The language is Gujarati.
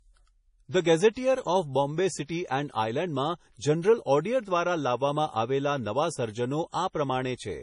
the gazetteer of Bombay city and આઈલૅન્ડમાં જનરલ ઑડીયર દ્વારા લાવવામાં આવેલા નવા સર્જનો આ પ્રમાણે છે